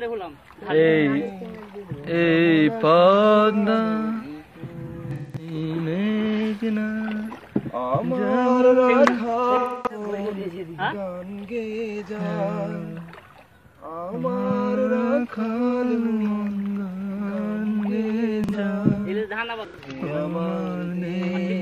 এই এই পদ্মা এই মেঘনা আমার রাখাল হ্যাঁ? গান গে যায় হ্যাঁ। আমার রাখাল গান গে যায় আমার নেশ